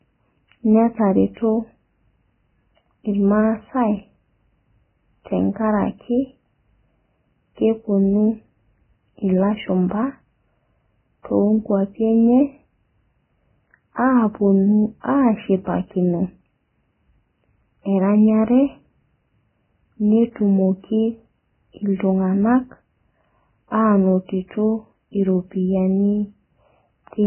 netareto ilmaasai tenkaraki kepuonu ilashumba too nkwapi enye apuonu aashipakino eranyare netumoki iltung'ana ainoto iropiani